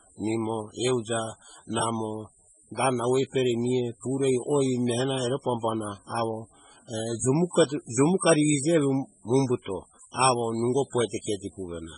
nimo euja namo da nau eh pere mi eh oure e oeh meana ere pamuana awo jimokar ija awo humbuto awo ningo pojeto keti ueh vuvena,